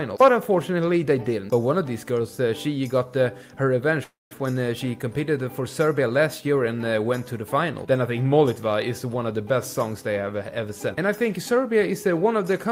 But unfortunately they didn't. But one of these girls, she got her revenge when she competed for Serbia last year and went to the final. Then I think Molitva is one of the best songs they have ever sent. And I think Serbia is one of the